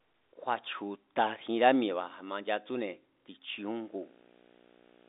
kju̱a̱ chju̱ta̱ tjinrá mi̱e̱ba̱ a̱ma nchatsúne̱ ti̱chijún jngu,